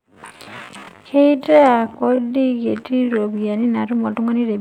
Keitaa kodi kiti iropiyiani naatum oltung'ani te